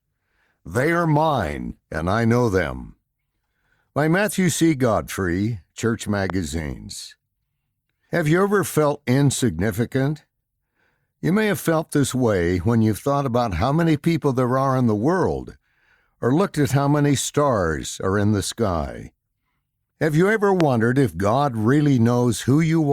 They are mine, and I know them. By Matthew C. Godfrey, Church Magazines. Have you ever felt insignificant? You may have felt this way when you've thought about how many people there are in the world, or looked at how many stars are in the sky. Have you ever wondered if God really knows who you